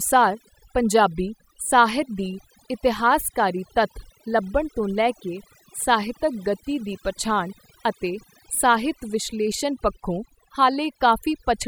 ਅਨੁਸਾਰ ਪੰਜਾਬੀ ਸਾਹਿਤ ਦੀ ਇਤਹਾਸਕਾਰੀ ਤਥ ਲਭਤ ਤੋਂ ਲੈ ਕੇ ਸਾਹਿਤਕ ਗਤੀ ਦੀ ਪਛਾਣ ਅਤੇ ਸਾਹਿਤ ਵਿਸ਼ਲੇਸ਼ਣ ਪਖੋਂ ਹਾਲੇ ਕਾਫੀ ਪਛੜੀ